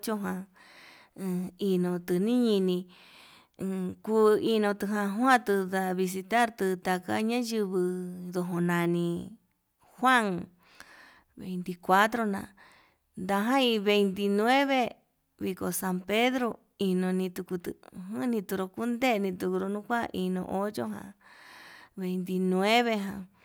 ochojan inuu tunini en kuu inutu ndeka juantu ka'a visitar tuu takaña yunguu ndojo nani, juan veinti cuatro na'a ndajai veinti nueve viko san pedro inuni tukutu njuani tunru kunterutu nduru nuu kua nino ocho ján veinti nueve ján.